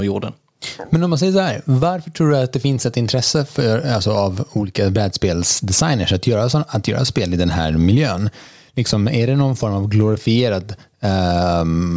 ur jorden. Men om man säger så här, varför tror du att det finns ett intresse för, alltså av olika brädspelsdesigners att göra, så, att göra spel i den här miljön? Liksom, är det någon form av glorifierad um,